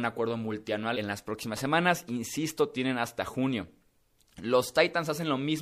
un acuerdo multianual en las próximas semanas. Insisto, tienen hasta junio. Los Titans hacen lo mismo